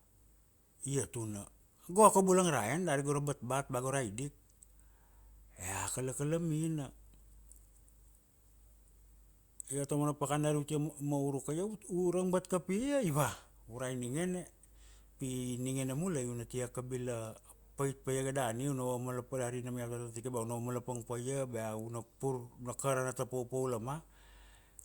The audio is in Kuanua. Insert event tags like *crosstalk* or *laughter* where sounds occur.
ia tuna, go ka bulang ra en dari go ra batbat ba go ra idik, ea akala kalamina. Io ta mana pakana ari u tia *hesitation* maur u ka, io u rang bat kapia, i va, u rai ningene, pi ningene mulai u na tia kabila pait pa ia ga dania, *unintelligible* dari nam iau tar tatike ba u na vamalapang pa ia bea u na pur, u na ka ra ana ta paupau lama,